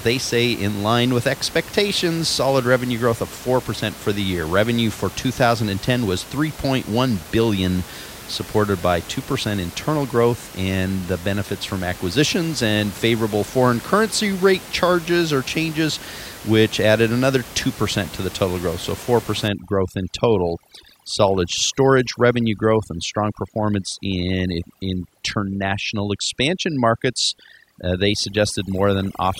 they say, in line with expectations. Solid revenue growth of 4% for the year. Revenue for 2010 was 3.1 billion, supported by 2% internal growth and the benefits from acquisitions and favorable foreign currency rate charges or changes, which added another 2% to the total growth. So 4% growth in total. Solid storage revenue growth and strong performance in in international expansion markets. Uh, they suggested more than